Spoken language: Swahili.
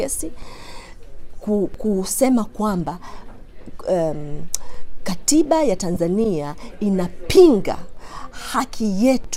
kesi kusema kwamba um, katiba ya Tanzania inapinga haki yetu